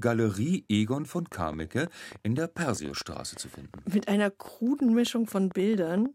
Galerie Egon von Kameke in der Persiusstraße zu finden. Mit einer kruden Mischung von Bildern.